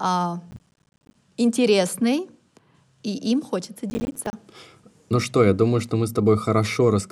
а, интересный, и им хочется делиться. Ну что, я думаю, что мы с тобой хорошо